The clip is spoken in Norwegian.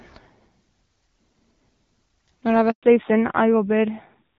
Når jeg var seksten, jeg jobber